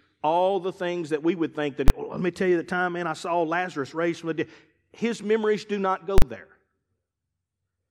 all the things that we would think that, well, oh, let me tell you the time, man, I saw Lazarus raised from the dead. His memories do not go there.